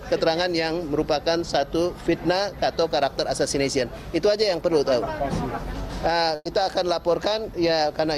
keterangan yang merupakan satu fitnah atau karakter assassination. Itu aja yang perlu tahu uh, kita akan laporkan ya karena